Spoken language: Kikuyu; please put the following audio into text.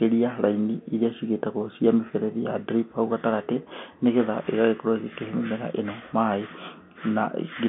raini irĩa cigĩtagwo cia mĩberethi ya drip hau gatagatĩ, nĩgetha ĩgagĩkorwo ĩkĩhe mĩmera ĩno maĩ na